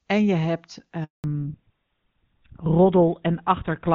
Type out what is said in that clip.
en je hebt ehm, roddel en achterklap.